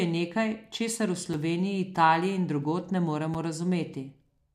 nekaj, česar v Sloveniji, Italiji in drugod ne moremo razumeti.